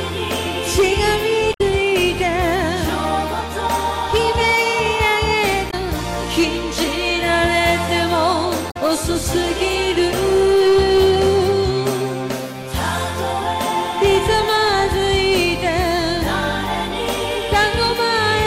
細すぎひざまずいて頼まれ